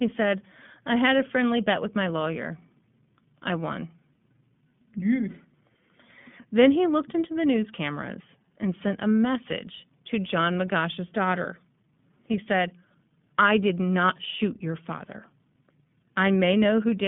He said, I had a friendly bet with my lawyer. I won. Yeah. Then he looked into the news cameras and sent a message to John McGosh's daughter. He said, I did not shoot your father. I may know who did